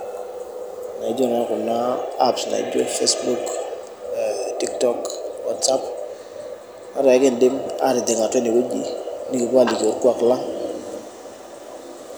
naijio naa kuna apps naijio facebook eh tiktok, whatsapp etaa ekindim atijing atua inewueji nikipuo alikio orkuak lang